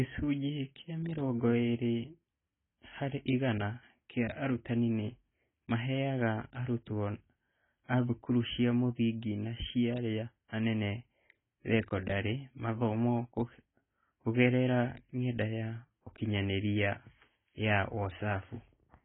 Gĩcunjĩ kĩa mĩrongo-ĩrĩ harĩ igana kĩa arutani nĩ maaheaga arutwo a thukuru cia mũthingi na ciaria anene thekondarĩ mathomo kũgerera ng'enda ya ũkinyanĩria ya Wozabu.